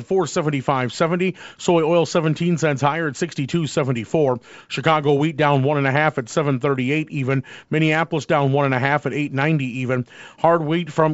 475.70. Soy oil 17 cents higher at 62.74. Chicago wheat down one and a half at 738 even. Minneapolis down one and a half at 890 even. Hard wheat from